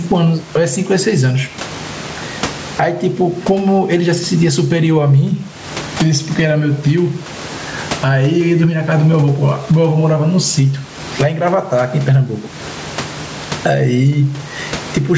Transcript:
anos, ou é 5 ou é 6 anos. Aí, tipo, como ele já se sentia superior a mim, ele disse porque era meu tio, Aí eu ia dormir na casa do meu avô. pô. lá. Meu avô morava num sítio, lá em Gravatá, aqui em Pernambuco. Aí, tipo,